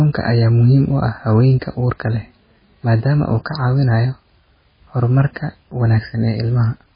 ayaa muhiim u ah haweenka uurka leh maadaama uu ka caawinayo horumarka wanaagsan ee ilmaha.